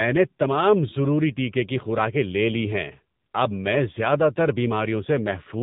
میں نے تمام ضروری ٹیکے کی خوراکیں لے لی ہیں۔ اب میں زیادہ تر بیماریوں سے محفوظ